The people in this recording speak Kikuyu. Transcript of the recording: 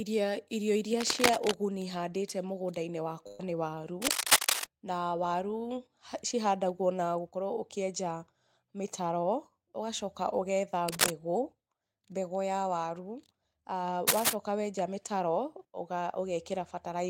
Irio iria cia ũguni handĩte mũgũnda-inĩ wakwa nĩ waru, na waru cihandagũo na gũkorũo ũkĩenja mĩtaro ũgacoka ũgetha mbegũ, mbegũ ya waru, wacoka wenja mĩtaro ũga ũgekĩra bataraitha